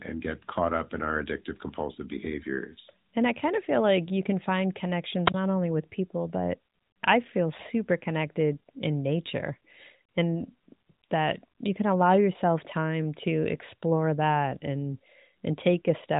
and get caught up in our addictive compulsive behaviors. And I kind of feel like you can find connections not only with people, but I feel super connected in nature and that you can allow yourself time to explore that and and take a step